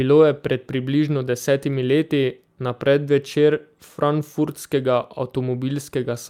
Bilo je pred približno desetimi leti, na predvečer frankfurtskega avtomobilskega